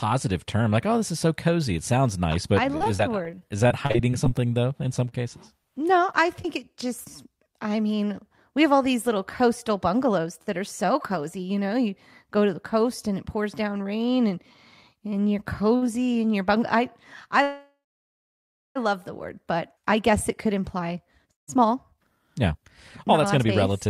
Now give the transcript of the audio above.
positive term. Like, oh, this is so cozy. It sounds nice, but I love is that, the word. Is that hiding something though? In some cases, no, I think it just, I mean, we have all these little coastal bungalows that are so cozy. You know, you go to the coast and it pours down rain and, and you're cozy in your bungalow. I, I love the word, but I guess it could imply small. Yeah. well, oh, that's going to be relative